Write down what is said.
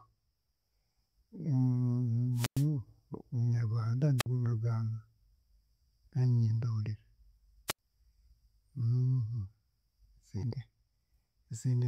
niimanya Orunyagwanda nirwe ndagamba kandi ninduhurira. Ezindi, ezindi